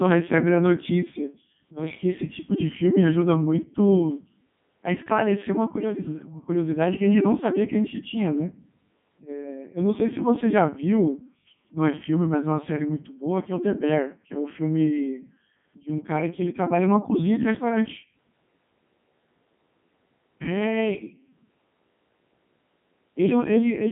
só recebe a notícia. Eu acho que esse tipo de filme ajuda muito a esclarecer uma curiosi- uma curiosidade que a gente não sabia que a gente tinha, né? Eu não sei se você já viu, não é filme, mas é uma série muito boa, que é o The Bear, que é o filme de um cara que ele trabalha numa cozinha de restaurante. É, ele, ele, ele,